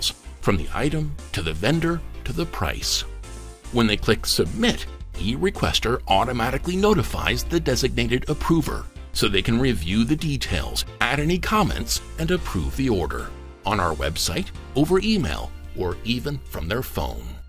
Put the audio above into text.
from the item to the vendor to the price. When they click Submit, eRequester automatically notifies the designated approver so they can review the details, add any comments, and approve the order on our website, over email, or even from their phone.